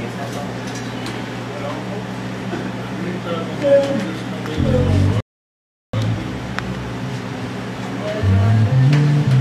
Thank you.